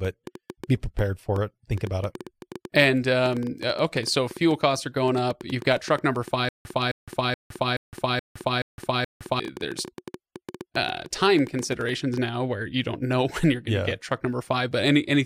but be prepared for it. Think about it. And um, uh, okay, so fuel costs are going up. You've got truck number five uh, there's uh, time considerations now where you don't know when you're going to yeah. get truck number five. But any anything